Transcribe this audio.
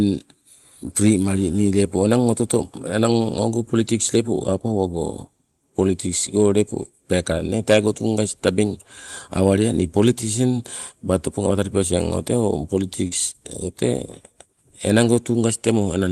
eng primali nii lepo oto oto ogo politiks awa owago politiks lepo peekala nee teego tungas tabeng, awalea nii politisen bat opong awa talipasieng politiks o tee enang go tungas temo enang